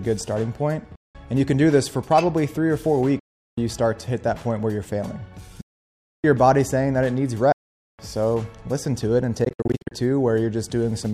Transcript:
good starting point. And you can do this for probably three or four weeks you start to hit that point where you're failing. your body saying that it needs rest. So listen to it and take a week or two where you're just doing some